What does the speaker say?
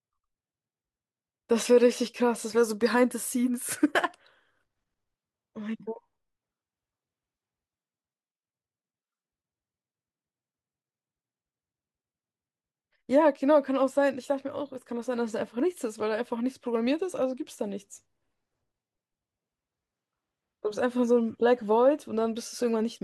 Das wäre richtig krass. Das wäre so behind the scenes. Oh mein Gott. Ja, genau, kann auch sein. Ich dachte mir auch, es kann auch sein, dass es einfach nichts ist, weil da einfach nichts programmiert ist, also gibt es da nichts. Du bist einfach so ein Black Void und dann bist du es irgendwann nicht